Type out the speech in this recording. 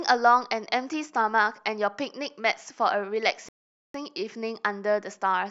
along an empty stomach and your picnic mats for a relaxing evening under the stars